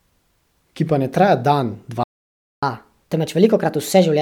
Ki pa ne traja dan, dva, temveč velikokrat vse